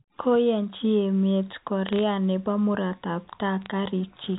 Koyachi tyemet Korea nebo murotakatam kariik chiik